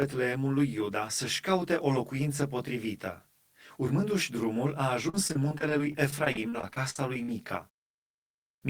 Betleemului Iuda să-și caute o locuință potrivită. Urmându-și drumul, a ajuns în muntele lui Efraim la casa lui Mica.